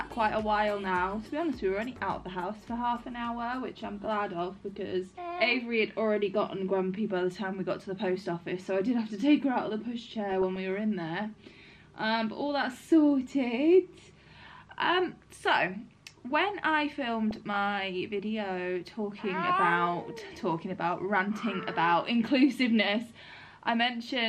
quite a while now. To be honest, we were only out of the house for half an hour, which I'm glad of because Avery had already gotten grumpy by the time we got to the post office, so I did have to take her out of the pushchair when we were in there. Um, but all that's sorted. Um, so, when I filmed my video talking about, talking about, ranting about inclusiveness, I mentioned